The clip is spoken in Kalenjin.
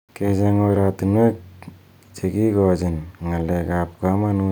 Keche'ng oratunwek cheikochin nga'lek ab kamanut